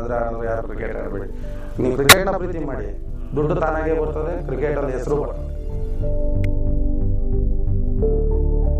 ಅನ್ನೋದ್ರೆ ಆಡಿದ್ರೆ ಯಾರು ಕ್ರಿಕೆಟ್ ಆಡಬೇಡಿ ನೀವು ಕ್ರಿಕೆಟ್ನ ಪ್ರೀತಿ ಮಾಡಿ ದುಡ್ಡು ತಾನಾಗೆ ಬರ್ತದೆ ಕ್ರಿಕೆಟಲ್ಲಿ ಹೆಸರು ಬರ್ತದೆ